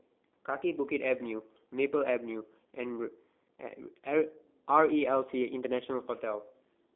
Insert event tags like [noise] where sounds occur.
Kaki Bukit Avenue Maple Avenue and [unintelligible] R E L C International Hotel